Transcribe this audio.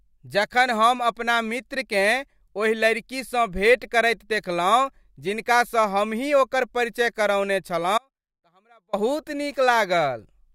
जखन हम अपना मित्रकेँ ओहि लड़कीसँ भेट करैत देखलहुँ जिनकासँ हमहि ओकर परिचय करौने छलहुँ बहुत नीक लागल।